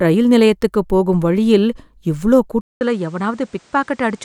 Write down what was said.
ரயில் நிலையத்துக்கு போகும் வழியில், இவ்ளோ கூட்டத்துல, எவனாவது பிக்பாக்கெட்